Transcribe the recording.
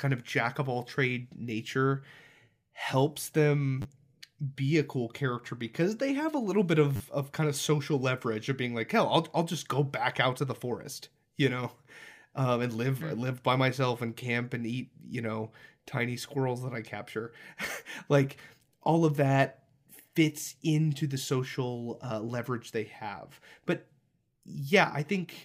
kind of jack of all trade nature helps them be a cool character because they have a little bit of of kind of social leverage of being like, hell, I'll I'll just go back out to the forest, you know, um, and live mm-hmm. live by myself and camp and eat, you know, tiny squirrels that I capture, like all of that fits into the social uh, leverage they have. But yeah, I think